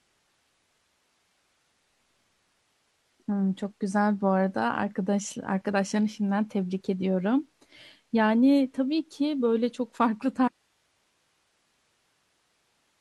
Hmm, çok güzel bu arada. Arkadaş, arkadaşlarını şimdiden tebrik ediyorum. Yani tabii ki böyle çok farklı tarzda